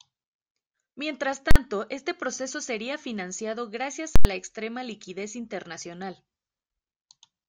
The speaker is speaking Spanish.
Mientras tanto este proceso sería financiado gracias la extrema liquidez internacional.